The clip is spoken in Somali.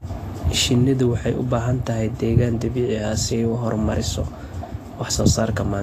Shinnidu waxay u baahan tahay deegaan dabiici ah si ay u horumariso wax soo saarka